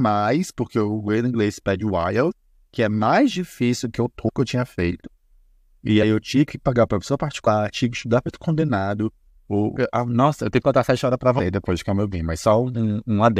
mais, porque o governo inglês pede o IELTS, que é mais difícil que o TOEFL que eu tinha feito. E eu tive que pagar para pessoa particular, tinha que estudar para condenado, o, a, nossa, eu tenho que contar essa história pra você depois, que é o meu bem, mas só um, um